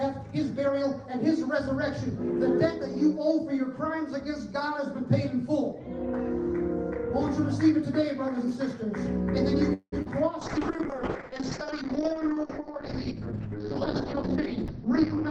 death, his burial, and his resurrection. The debt that you owe for your crimes against God has been paid in full. Won't you receive it today, brothers and sisters? and study war no more in the celestial city. Reunite